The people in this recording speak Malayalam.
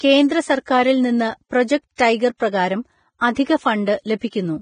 കേന്ദ്ര സർക്കാരിൽ നിന്ന് പ്രോജക്ട് ടൈഗർ പ്രകാരം അധിക ഫണ്ട് ലഭിക്കുന്നു.